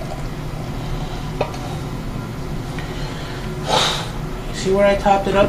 where I topped it up